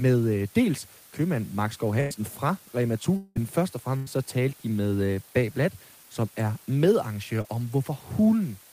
med øh, dels købmand Max Skov Hansen fra Rema 1000, men først og fremmest så talte de med øh, som er medarrangør om, hvorfor hulen